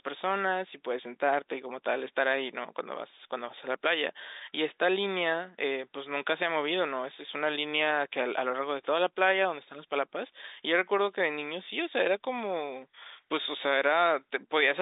personas y puedes sentarte y como tal estar ahí, ¿no? Cuando vas, cuando vas a la playa. Y esta línea eh, pues nunca se ha movido, ¿no? Es, es una línea que al- a, lo largo de toda la playa donde están las palapas. Y yo recuerdo que de niño sí, o sea, era como, pues, o sea, era, te- podías